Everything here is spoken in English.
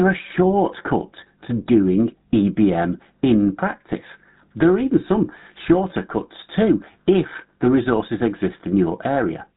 are a shortcut to doing EBM in practice. There are even some shorter cuts too, if the resources exist in your area.